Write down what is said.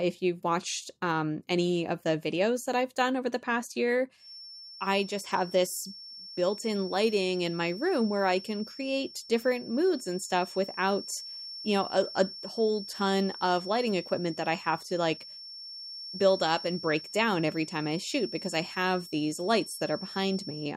if you've watched um, any of the videos that I've done over the past year, I just have this built in lighting in my room where I can create different moods and stuff without you know a, a whole ton of lighting equipment that i have to like build up and break down every time i shoot because i have these lights that are behind me